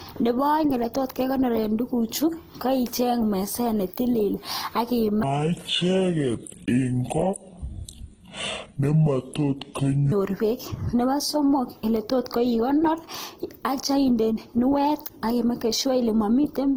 Nebo aeng, netot kikonoren kitunguicu ko icheng meset ne tilil aki imaa icheket eng ko nematot konyor beek. Nebo somok, ole tot ikonor aityo inde kunuet aki mekan sure ile mamiten